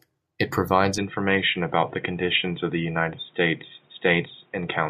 It provides information about the conditions of the United States, states, and